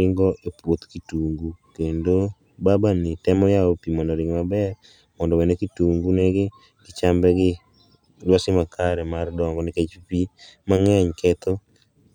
ringo e puoth kitungu kendo babani temo yao pii mondo oring maber mondo owene kitungu negi, chambegi lwasi makare mar dongo nikech pii mang'eny ketho